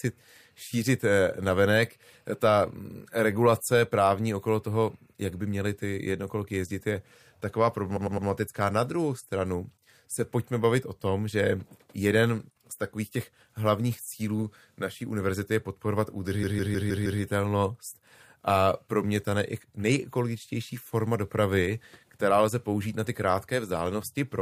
šířit eh, na venek. Ta mm, regulace právní okolo toho, jak by měly ty jednokolky jezdit, je taková problematická. Na druhou stranu se pojďme bavit o tom, že jeden z takových těch hlavních cílů naší univerzity je podporovat udržitelnost a pro mě ta nej- nejekologičtější forma dopravy, která lze použít na ty krátké vzdálenosti. Pro